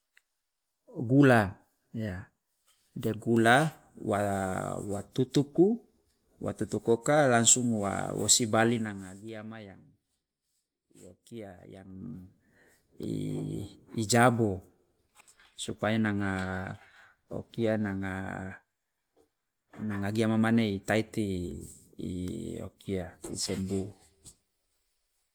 gula ya, de gula wa wa tutuku wa tutuku oka langsung wa wa sibali nanga giama yang i o kia yang i jabo, supaya nanga o kia nanga nanga giama mane i taiti o kia, sembuh.